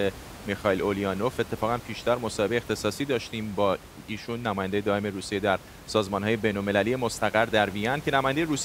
میخائیل اولیانوف اتفاقا پیشتر مصاحبه اختصاصی داشتیم با ایشون نماینده دائم روسیه در سازمان های مستقر در وین که نماینده روسیه